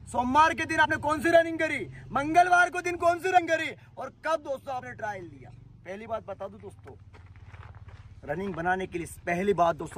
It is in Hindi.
सोमवार के दिन आपने कौन सी रनिंग करी मंगलवार को दिन कौन सी रनिंग करी और कब दोस्तों आपने ट्रायल दिया पहली बात बता दू दोस्तों रनिंग बनाने के लिए पहली बात दोस्तों